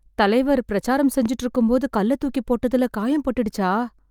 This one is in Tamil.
தலைவர் பிரசாரம் செஞ்சுட்டு இருக்கும்போது கல்ல தூக்கி போட்டதுல காயம் பட்டுடுச்சா...